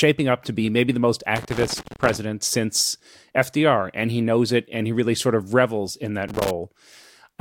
shaping up to be maybe the most activist president since FDR, and he knows it, and he really sort of revels in that role.